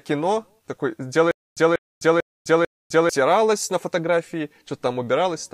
кино такой делали стиралось на фотографии, что-то там убиралось и